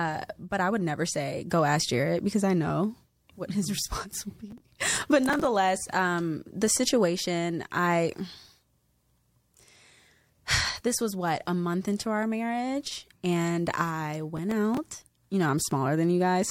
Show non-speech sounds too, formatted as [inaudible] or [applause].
Uh, but I would never say go ask Jared because I know what his [laughs] response would be. But nonetheless, um, the situation I [sighs] this was what a month into our marriage, and I went out. You know, I'm smaller than you guys,